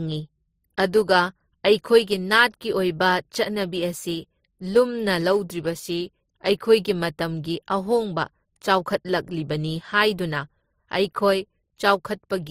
ꯑꯗꯨꯒ ꯑꯩꯈꯣꯏꯒꯤ ꯅꯥꯠꯀꯤ ꯑꯣꯏꯕ ꯆꯠꯅꯕꯤ ꯑꯁꯤ ꯂꯨꯝꯅ ꯂꯧꯗ꯭ꯔꯤꯕꯁꯤ ꯑꯩꯈꯣꯏꯒꯤ ꯃꯇꯝꯒꯤ ꯑꯍꯣꯡꯕ ꯆꯥꯎꯈꯠꯂꯛꯂꯤꯕꯅꯤ ꯍꯥꯢꯗꯨꯅ ꯑꯩꯈꯣꯏ ꯆꯥꯎꯈꯠꯄꯒꯤ